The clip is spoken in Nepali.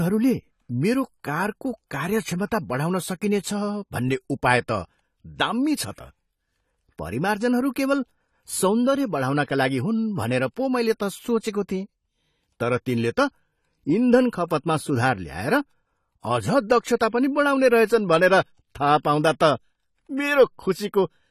मेरो कारको कार्य क्षमता बढाउन सकिनेछ भन्ने उपाय त दाम्मी छ त। परिमार्जनहरू केवल सौन्दर्य बढाउनका लागि हुन् भनेर पो मैले त सोचेको थिएँ, तर तिनले त इन्धन खपतमा सुधार ल्याएर अझ दक्षता पनि बढाउने रहेछन् भनेर थाहा पाउँदा त मेरो खुसीको